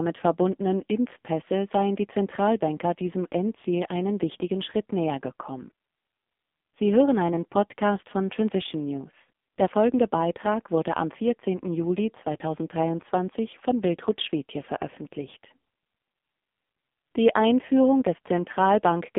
damit verbundenen Impfpässe seien die Zentralbanker diesem Endziel einen wichtigen Schritt näher gekommen. Sie hören einen Podcast von Transition News. Der folgende Beitrag wurde am 14. Juli 2023 von Wiltrud Schwedje veröffentlicht. Die Einführung des Zentralbankgeldes